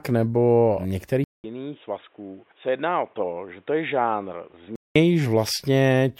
nebo některých jiných svazků se jedná o to, že to je žánr, z nějž vlastně